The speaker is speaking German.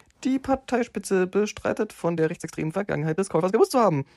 Die Parteispitze bestreitet, von der rechtsextremen Vergangenheit des Käufers gewusst zu haben.